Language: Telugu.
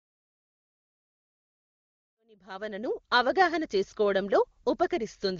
ఉపవిభాగము విషయమూకాంలోని భావనను అవగాహన చేసుకోవడంలో ఉపకరిస్తుంది.